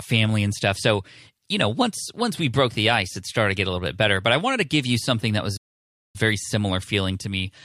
family and stuff. So, you know, once once we broke the ice, it started to get a little bit better. But I wanted to give you something that was very similar feeling to me